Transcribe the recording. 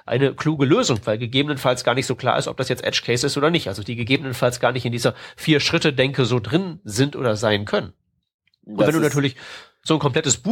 eine kluge Lösung, weil gegebenenfalls gar nicht so klar ist, ob das jetzt Edge Case ist oder nicht. Also die gegebenenfalls gar nicht in dieser vier Schritte Denke so drin sind oder sein können. Und das wenn du natürlich so ein komplettes Buch